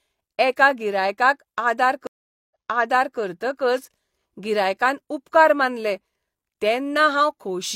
एका गिरायकाक आदार करतकच गिरायकान उपकार मानलें तेन्ना हांव खोशयेन